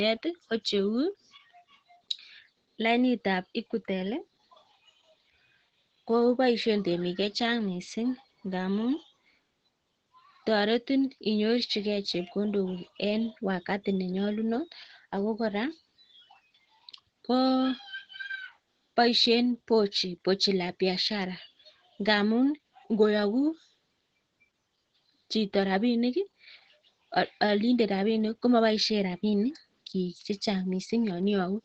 ko cheu lainitab Equitel. Ko boishe temik chechang mising ngamun toretin inyorchikei chepkondokuk eng wakati nenyolunot ako kora boishe pochi la biashara ngamun koyogun chito rapinik, olindet rapinik, ko maboishe rabinikchi chechang mising.